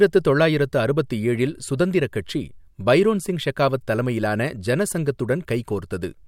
தொள்ளயிரத்து அறுபத்து ஏழில் சுதந்திர கட்சி பைரோன் சிங் ஷெகாவத் தலைமையிலான ஜனசங்கத்துடன் கைகோர்த்தது.